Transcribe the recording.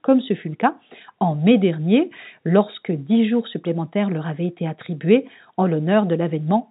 comme ce fut le cas en mai dernier, lorsque 10 jours supplémentaires leur avaient été attribués en l'honneur de l'avènement